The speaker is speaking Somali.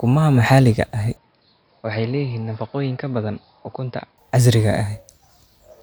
Ukumaha maxalliga ahi waxay leeyihiin nafaqooyin ka badan ukunta casriga ah.